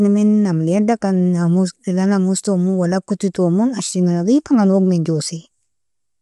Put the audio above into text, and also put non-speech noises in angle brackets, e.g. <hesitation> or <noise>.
nadifnamin namlindakan <hesitation> wala namos tomo wala koti tomon ashringa nadifnga nog manjosi.